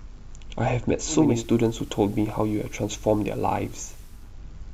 I have met so many students who told me how you have transformed their lives